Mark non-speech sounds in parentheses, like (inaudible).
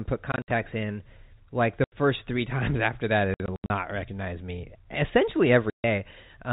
put contacts in, like the first three (laughs) times after that, it'll not recognize me. Essentially every day.